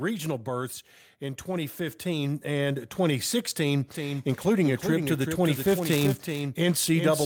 regional berths in 2015 and 2016, including a trip to the 2015 NCAA